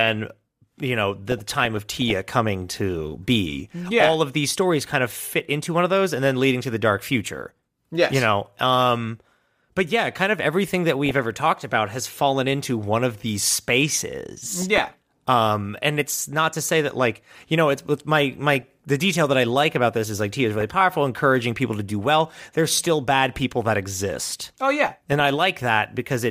then you know the, the, time of Tia coming to be. Yeah. All of these stories kind of fit into one of those, and then leading to the dark future. Yes, you know. Um, but yeah, kind of everything that we've ever talked about has fallen into one of these spaces. Yeah. Um, and it's not to say that like you know it's with my my the detail that I like about this is like Tia is really powerful, encouraging people to do well. There's still bad people that exist. Oh yeah, and I like that because it